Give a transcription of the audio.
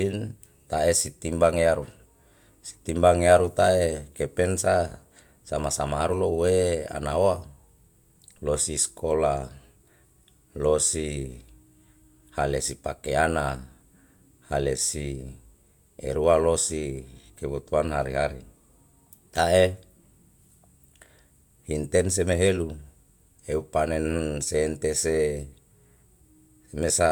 helin ta'e si timbang yaru si timbang yaru tae kepen sa sama samru lo'ue anaowa loesi skola loesi hale sipakeana hale si erua losi kebutuhan hari hari. Ta'e himten seme helu eu panen sente se mesa